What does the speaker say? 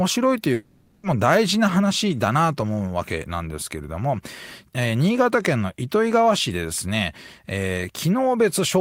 白いといも大事な話だなと思うわけなんですけれども、えー、新潟県の糸魚川市でですね、えー、機能別消